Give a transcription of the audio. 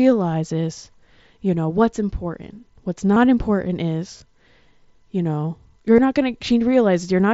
realizes, you know, what's important. What's not important is, you know, you're not going to, she realizes you're not